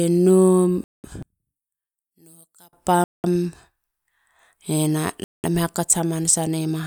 noum. no hakapam. henaa. lam e hakats hamanasa neyemaa